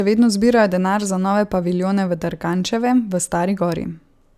vedno zbirajo denar za nove paviljone v Dergančevem, v Stari Gori.